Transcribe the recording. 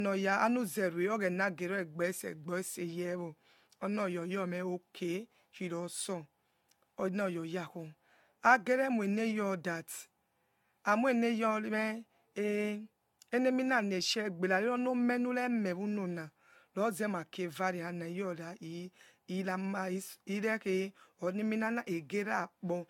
onoya anuzierve oghens gere boise egoise yens onoys ojome okay khiro so onoya oyalas agène morneys theo amoineyommeh eneminsna eshiegbe ra rio onomgemere mewony na roze makie varlang ly ora irama ksor trekhanenia aegerskpo